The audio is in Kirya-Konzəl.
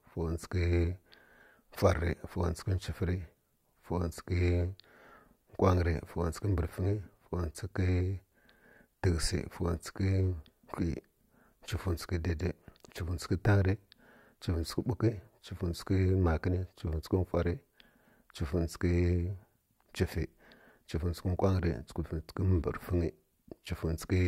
fuwktsuk fwar rə fwutsukə chifa rə fuwstsuk wkang rə fuwtsuk brəfəng rə tfwutsukə təghəsə fuwtsukə hwi rə chiwifutsuka daidai chiwi futsuk tang rə chiwifutsukə makən chiwifutshuk fwar chiwifutsuk chiwifə rə chiwifutsuk wkpang rə chiwifutsukə brəfəng chiwifutsukə